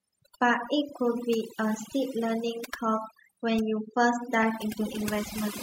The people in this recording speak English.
but it could be a steep learning curve when you first dive into investment